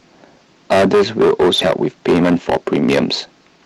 others will also help with payment for premiums